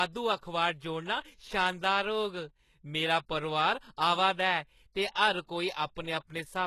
बाद्धू अखबार जोड़ना शानदार होग! मेरा परोआर आवा दा ऐ, ते हर कोई अपने-अपने